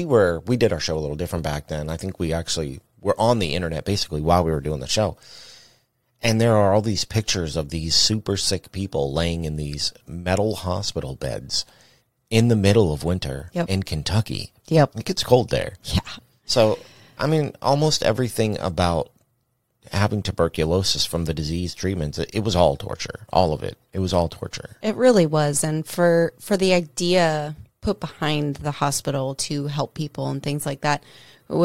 were we did our show a little different back then. I think we actually were on the internet basically while we were doing the show. And there are all these pictures of these super sick people laying in these metal hospital beds in the middle of winter yep. in Kentucky. Yep. It gets cold there. Yeah. So, I mean, almost everything about having tuberculosis from the disease treatments it was all torture all of it it was all torture it really was and for for the idea put behind the hospital to help people and things like that was